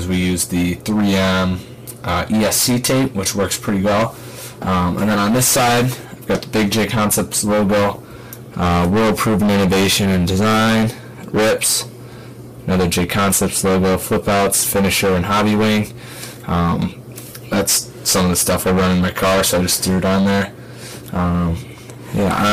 was we used the 3M uh, ESC tape which works pretty well um, and then on this side I've got the Big JConcepts logo uh, world proven innovation and design rips another JConcepts logo, flip outs, finisher, and hobby wing. Um, that's some of the stuff I run in my car, so I just threw it on there. Um, yeah, on